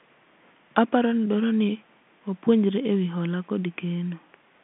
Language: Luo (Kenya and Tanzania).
aparo ni dwaro ni wapuonjre ewi hola kod keno